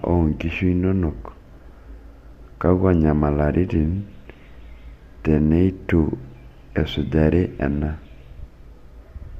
oo nkishu inonok? Kakua nyamalaratin teneitu esujari ena?